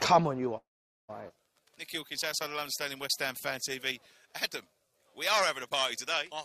Come on, you irons. Nick Hilkins, outside of London Stadium, West Ham Fan TV. Adam, we are having a party today. I oh,